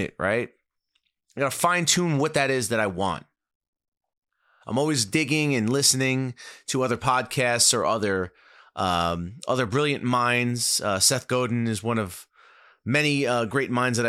it, right? I gotta fine tune what that is that I want. I'm always digging and listening to other podcasts or other um, other brilliant minds. Uh, Seth Godin is one of many uh, great minds that